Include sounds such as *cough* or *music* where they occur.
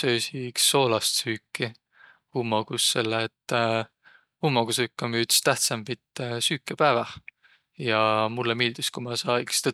söösiq iks soolast süüki hummogus, selle et *hesitation* hummogusüük jo om üts tähtsämbit süüke pääväh ja mullõ miildüs, ku ma saa iks